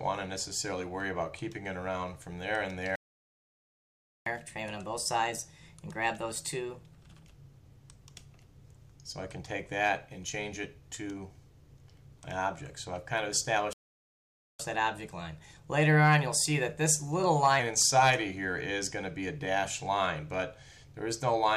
want to necessarily worry about keeping it around from there and there, trim it on both sides, and grab those two. So I can take that and change it to an object. So I've kind of established that object line. Later on, you'll see that this little line inside of here is going to be a dashed line, but there is no line